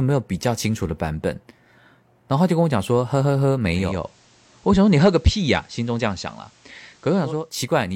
没有比较清楚的版本？然后他就跟我讲说：“呵呵呵，没有。”我想说你喝个屁呀，心中这样想了。可是我想说奇怪，你